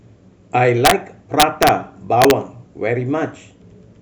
I like Prata Bawang very much